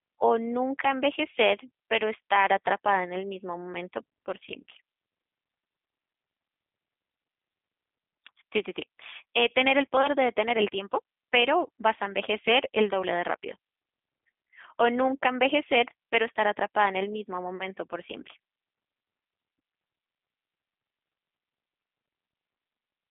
¿O nunca envejecer, pero estar atrapada en el mismo momento por siempre? Sí, sí, sí. Eh, tener el poder de detener el tiempo, pero vas a envejecer el doble de rápido. ¿O nunca envejecer, pero estar atrapada en el mismo momento por siempre?